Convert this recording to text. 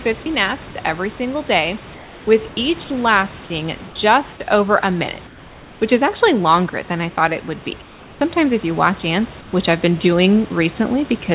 naps every single day, with each lasting just over a minute which is actually longer than I thought it would be. Sometimes, if you watch ants, which I've been doing recently because